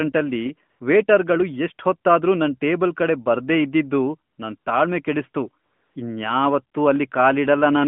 ರೆಸ್ಟೋರೆಂಟಲ್ಲಿ ವೇಟರ್ಗಳು ಎಷ್ಟ್ ಹೊತ್ತಾದ್ರು ನನ್ ಟೇಬಲ್ ಕಡೆ ಬರ್ದೇ ಇದ್ದಿದ್ದು ನನ್ ತಾಳ್ಮೆ ಕೆಡಿಸ್ತು. ಇನ್ಯಾವತ್ತೂ ಅಲ್ಲಿ ಕಾಲಿಡಲ್ಲ